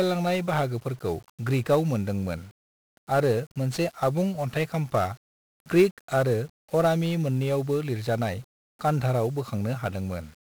बायफ्लेलांनाय बाहागोफोरखौ ग्रीकआव मोनदोंमोन, आरो मोनसे आबुं अन्थाय खाम्फा, ग्रीक आरो अरामी मोन्नैयावबो लिरजानाय, कंधाराव बोखांनो हादोंमोन।